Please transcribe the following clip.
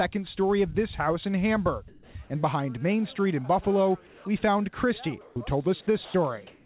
second story of this house in Hamburg. And behind Main Street in Buffalo, we found Christy, who told us this story.